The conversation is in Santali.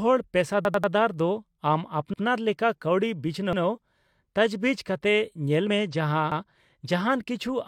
ᱯᱮᱥᱟᱫᱟᱨ ᱫᱚ ᱟᱢ ᱟᱯᱱᱟᱨ ᱞᱮᱠᱟ ᱠᱟᱹᱣᱰᱤ ᱵᱤᱪᱷᱱᱟᱹᱣ ᱛᱚᱡᱵᱤᱡ ᱠᱟᱛᱮ ᱧᱮᱞ ᱢᱮ ᱡᱟᱦᱟᱸ, ᱡᱟᱦᱟᱸᱱ ᱠᱤᱪᱷᱩ